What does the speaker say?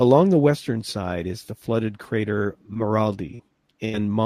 Along the western side is the flooded crater Maraldi and